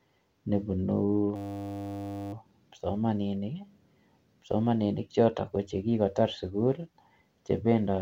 nebunu kipsomaninik. Kipsomaninik chotok ko chekikotar sugul, chebendoti